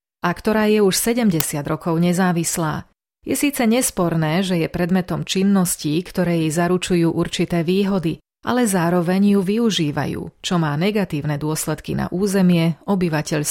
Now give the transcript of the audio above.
a ktorá je už 70 rokov nezávislá. Je síce nesporné, že je predmetom činností, ktoré jej zaručujú určité výhody, ale zároveň ju využívajú, čo má negatívne dôsledky na územie, obyvateľstvo